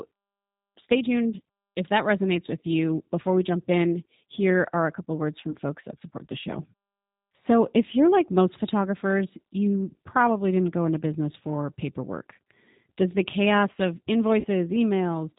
stay tuned if that resonates with you. Before we jump in, here are a couple words from folks that support the show. So, if you're like most photographers, you probably didn't go into business for paperwork. Does the chaos of invoices, emails,